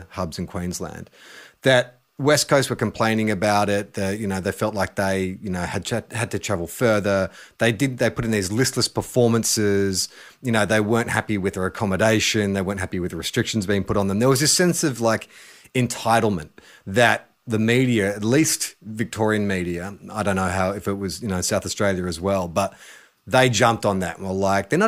hubs in Queensland. That West Coast were complaining about it. That you know they felt like they you know had ch- had to travel further. They did. They put in these listless performances. You know they weren't happy with their accommodation. They weren't happy with the restrictions being put on them. There was this sense of like entitlement that the media, at least Victorian media, I don't know how if it was you know South Australia as well, but they jumped on that and were like, they're not